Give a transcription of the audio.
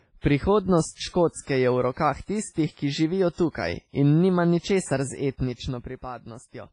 Prihodnost Škotske je v rokah tistih, ki živijo tukaj, in nima ničesar z etnično pripadnostjo.